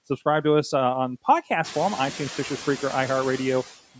subscribe to us uh, on podcast form itunes stitcher spreaker iheartradio